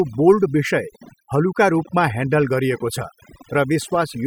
bold विषय हलुका रूपमा ह्यान्डल गरिएको छ र विश्वासयोग्यको